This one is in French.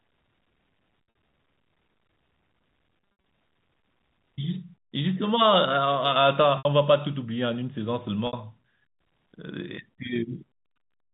Juste- justement, euh, euh, attends, on va pas tout oublier en une saison seulement. Euh, et-